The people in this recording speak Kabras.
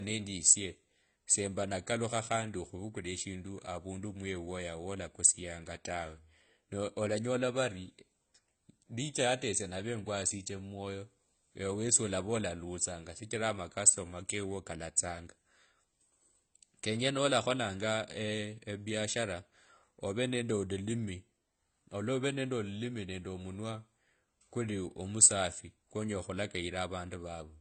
nembaesie sambana kalukha khandi okhu vukula mweuoya omwala kusianga tawa no olanya vali licha ya hataesi anawanikwa si chemumuoyo ewe wesiola vaaolalusanga shijila makastoma keuoka latsanga, kenye omusafi kwonye lao khula kaira avandu vavo.